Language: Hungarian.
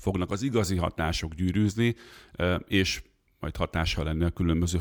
fognak az igazi hatások gyűrűzni, és majd hatással lenne a különböző